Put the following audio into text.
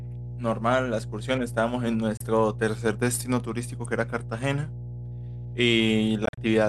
normal, en la excursión estábamos en nuestro tercer destino turístico que era Cartagena. Y la actividad